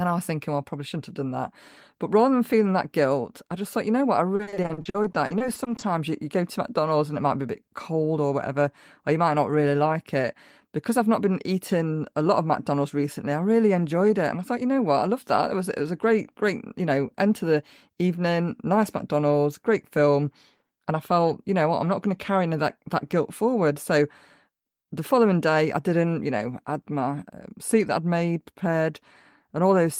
then I was thinking, well, I probably shouldn't have done that. But rather than feeling that guilt, I just thought, you know what, I really enjoyed that. You know, sometimes you, you go to McDonald's and it might be a bit cold or whatever, or you might not really like it. Because I've not been eating a lot of McDonald's recently, I really enjoyed it. And I thought, you know what, I loved that. It was it was a great, great, you know, end to the evening, nice McDonald's, great film and I felt, you know what, I'm not going to carry that, that guilt forward. So the following day, I didn't, you know, had my um, suit that I'd made prepared and all those